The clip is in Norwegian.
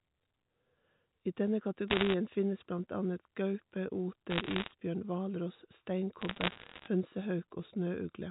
I denne kategorien finnes blant annet gaupe, oter, isbjørn, hvalross, steinkobbe, hønsehauk og snøugle.